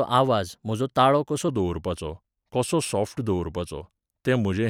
आवाज, म्हजो ताळो कसो दवरपाचो, कसो सॉफ्ट दवरपाचो, तें म्हजें